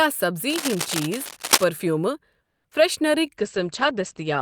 سبزی ہِنٛدؠ چیٖز، پٔرفیٛٛوٗمہٕ، فرٛیٚشنَرٕکؠ قٕسٕم چھا دٔستیاب۔